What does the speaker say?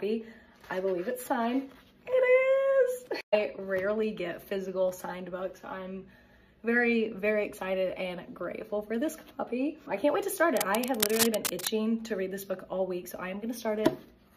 copy. I believe it's signed. It is! I rarely get physical signed books. I'm very, very excited and grateful for this copy. I can't wait to start it. I have literally been itching to read this book all week, so I am gonna start it